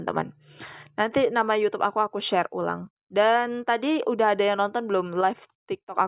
teman-teman. Nanti nama YouTube aku aku share ulang. Dan tadi udah ada yang nonton belum live TikTok aku